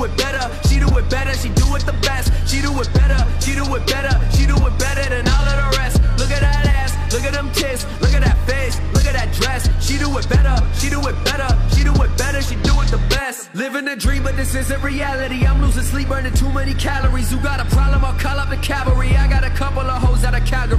it better She do it better, she do it the best She do it better, she do it better She do it better than all of the rest Look at that ass, look at them tits Look at that face, look at that dress She do it better, she do it better She do it better, she do it the best Living a dream but this isn't reality I'm losing sleep, burning too many calories You got a problem, I'll call up the cavalry I got a couple of hoes out of Calgary